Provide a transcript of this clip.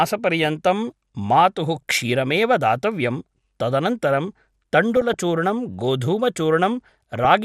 चतुर्मासपर्यन्तं मातुः क्षीरमेव दातव्यं तदनन्तरं तण्डुलचूर्णं गोधूमचुर्णं